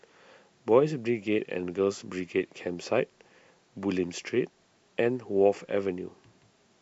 Boys' Brigade and Girls' Brigade Campsite Bulim Street and Wharf Avenue